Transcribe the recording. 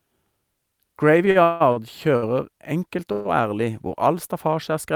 Graveyard kjører enkelt og ærlig, hvor all staffasje er